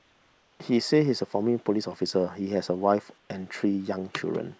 he said he's a former police officer he has a wife and three young children